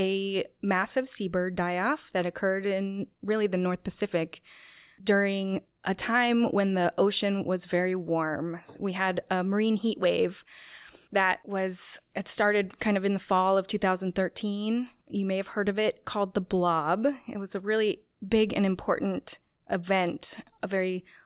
a massive seabird die off that occurred in really the North Pacific during a time when the ocean was very warm. We had a marine heat wave that was, it started kind of in the fall of 2013. You may have heard of it called the blob. It was a really big and important event, a very